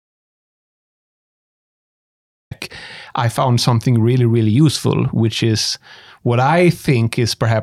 Hayek, I found something really, really useful, which is what I think is perhaps